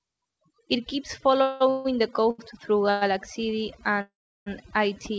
It keeps following the coast through Galaxidi and Itea,